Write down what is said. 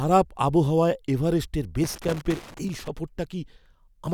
খারাপ আবহাওয়ায় এভারেস্টের বেস ক্যাম্পের এই সফরটা কি আমার